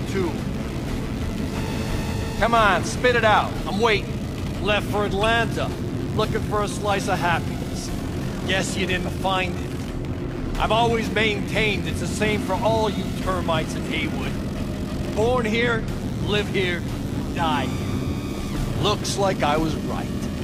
too. Come on, spit it out. I'm waiting. Left for Atlanta, looking for a slice of happiness. Guess you didn't find it. I've always maintained it's the same for all you termites in Heywood. Born here, live here, die here. Looks like I was right